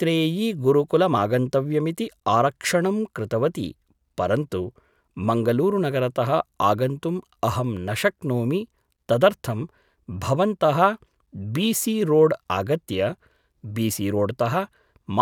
मैत्रेयीगुरुकुलमागन्तव्यमिति आरक्षणं कृतवती परन्तु मङ्गलूरुनगरतः आगन्तुम् अहं न शक्नोमि तदर्थं भवन्तः बि.सि. रोड् आगत्य बि.सि. रोड्तः